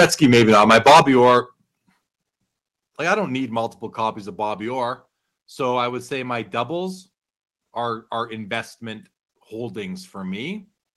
Gretzky maybe not. My Bobby Orr, like I don't need multiple copies of Bobby Orr. So I would say my doubles are are investment holdings for me,